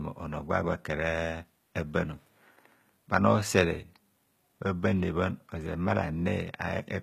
onor gwa gwo akara bano bhanor a'usere bha ban re bham ozen bha rane a'hekpa